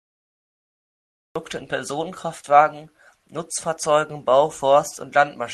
Produkte in Personenkraftwagen, Nutzfahrzeugen, Bau-, Forst- und Landmaschinen.